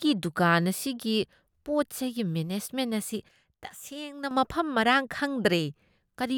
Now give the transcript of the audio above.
ꯗꯨꯀꯥꯟ ꯑꯁꯤꯒꯤ ꯄꯣꯠ ꯆꯩꯒꯤ ꯃꯦꯅꯦꯖꯃꯦꯟꯠ ꯑꯁꯤ ꯇꯁꯦꯡꯅ ꯃꯐꯝ ꯃꯔꯥꯡ ꯈꯪꯗ꯭ꯔꯦ꯫